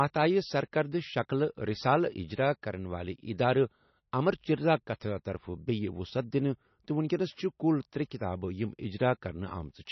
اَتھ آیہِ سركردٕ شكلہٕ رِسالہٕ اجرا كرن والہِ ادارٕ امر چِتر كتھا طرفہٕ بییہ وٗصعت دِنہٕ تہٕ وٗنكینس چھِ كٗل ترے٘ كِتابہٕ یِم اجرا كرنہٕ آمٕژٕ